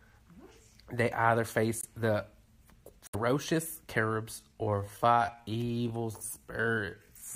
They either face the "ferocious" Caribs or fight evil spirits.